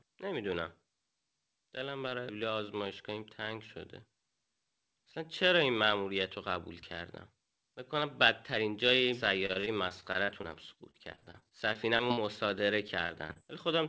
نمیدونم دلم برای لوله آزمایشگاهیم تنگ شده اصلا چرا این مأموریت رو قبول کردم بکنم بدترین جای سیاره مسخرتونم سقوط کردم سفینم رو مصادره کردن ولی خودم